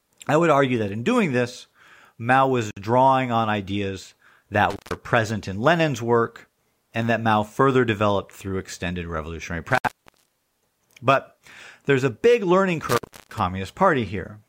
I would argue that in doing this, Mao was drawing on ideas that present in Lenin's work and that Mao further developed through extended revolutionary But there's a big learning curve Communist Party here